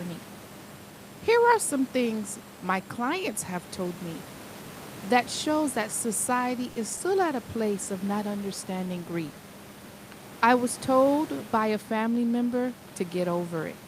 Here are some things my clients have told me that shows that society is still at a place of not understanding grief. I was told by a family member to get over it.